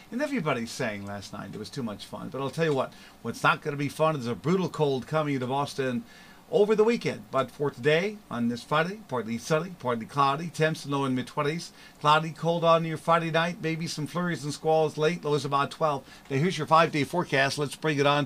and everybody sang last night. It was too much fun. But I'll tell you what, what's not going to be fun is a brutal cold coming to Boston over the weekend. But for today, on this Friday, partly sunny, partly cloudy, temps low in mid 20s, cloudy, cold on your Friday night, maybe some flurries and squalls late, lows about 12. Now, here's your five day forecast. Let's bring it on